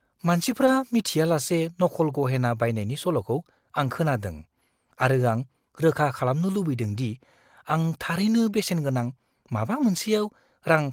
मानसिफ्रा मिथियाजासे नखल गहेना बायनायनि सल'खौ आं खोनादों, आरो आं रोखा खालामनो लुबैदों दि आं थारैनो बेसेनगोनां माबा मोनसेयाव रां